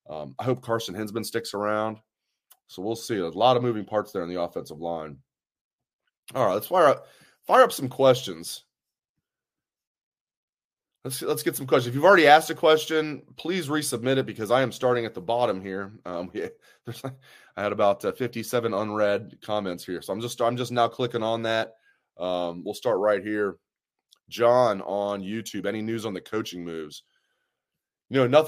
Um, I hope Carson Hinzman sticks around. So we'll see. There's a lot of moving parts there in the offensive line. All right, let's fire up, fire up some questions. Let's let's get some questions. If you've already asked a question, please resubmit it because I am starting at the bottom here. Um, yeah, I had about uh, 57 unread comments here, so I'm just I'm just now clicking on that. Um, we'll start right here. John on YouTube. Any news on the coaching moves? You know, nothing